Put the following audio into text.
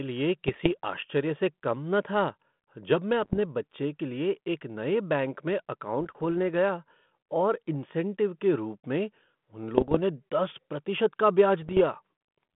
लिए किसी आश्चर्य से कम न था जब मैं अपने बच्चे के लिए एक नए बैंक में अकाउंट खोलने गया और इन्सेंटिव के रूप में उन लोगों ने दस प्रतिशत का ब्याज दिया।